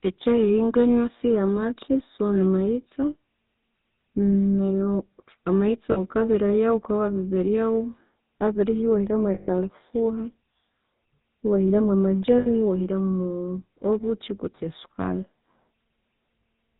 Ekyai eyanganwya siyamathi, so nimaghitsa neryo amaghitsa wukabereyawo, wukabya wabiberyagho abirihya, iwa hiramo kalifugha, iwa hiramo amajani, iwahiramu obukya kutsi esukali